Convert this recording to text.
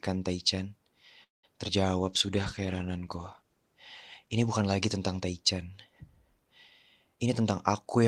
taichan. Terjawab sudah keherananku. Ini bukan lagi tentang taichan. Ini tentang aku yang